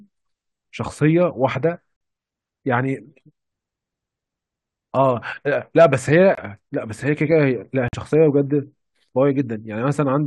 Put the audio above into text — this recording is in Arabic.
شخصية واحدة يعني اه لا لا، بس هي لا بس هي كده كده هي- لا شخصيه بجد قويه جدا يعني مثلا